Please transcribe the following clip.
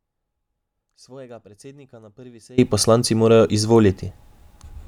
seji poslanci morajo izvoliti.